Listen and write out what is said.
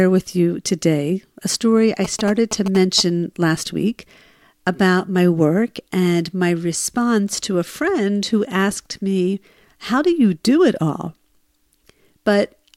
with you today, a story I started to mention last week about my work and my response to a friend who asked me, How do you do it all? But